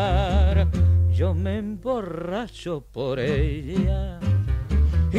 Yo me emborracho por ella,